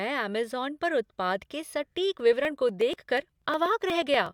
Amazon पर उत्पाद के सटीक विवरण को देख कर अवाक रह गया।